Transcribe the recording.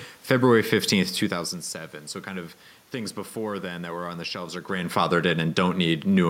February 15th, 2007. So, kind of things before then that were on the shelves are grandfathered in and don't need new